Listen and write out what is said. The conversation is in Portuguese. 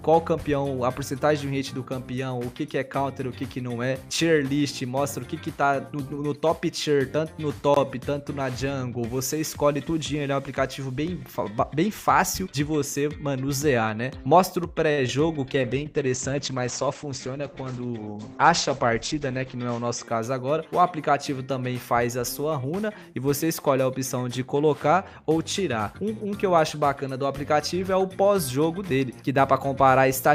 qual campeão, a porcentagem de hit do campeão, o que, que é counter, o que, que não é. Tier list mostra o que, que tá no, no top tier, tanto no top, tanto na jungle. Você escolhe tudinho, ele é um aplicativo bem, bem fácil de você manusear, né? Mostra o pré-jogo, que é bem interessante, mas só funciona quando acha a partida, né? Que não é o nosso caso agora. O aplicativo também faz a sua runa e você escolhe a opção de colocar ou tirar. Um, um que eu acho bacana do aplicativo é o pós-jogo dele, que dá para comparar